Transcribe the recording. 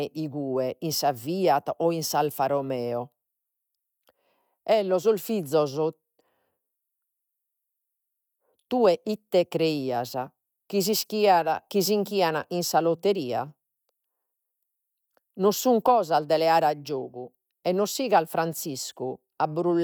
igue, in sa Fiat o in s'Alfa Romeo. 'Ello sos fizos tue ite creias chi si inchian in sa lotteria. Non sun cosas de leare a giogu e non sigas Franziscu a brullare